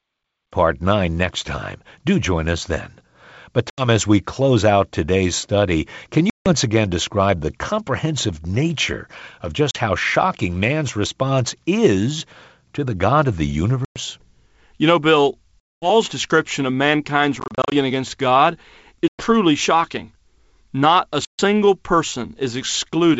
will bring you part 9 next time. Do join us then. But, Tom, as we close out today's study, can you once again describe the comprehensive nature of just how shocking man's response is to the God of the universe? You know, Bill, Paul's description of mankind's rebellion against God is truly shocking. Not a single person is excluded